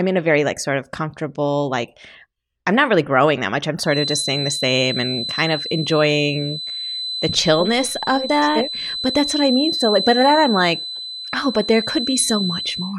I'm in a very like sort of comfortable, like, I'm not really growing that much. I'm sort of just staying the same and kind of enjoying the chillness of that. But that's what I mean. So like, but then I'm like, oh, but there could be so much more,